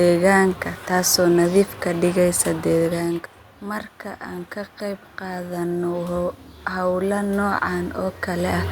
degaanka taas oo nadhiif kadigeysa degaanka. Marka aan kaqeyb qaadhana hawla noocan oo kale ah